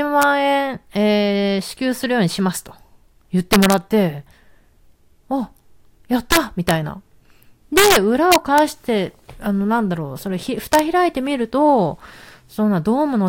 万円、えー、支給するようにしますと言ってもらってあやったみたいな。で裏を返してあのなんだろうそれふた開いてみるとそんなドームの